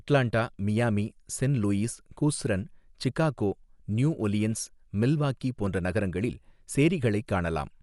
Atlanta Miami Saint Louis Houston Chicago New Orleans Milwaukee போன்ற நகரங்களில் சேரிகளை காணலாம்.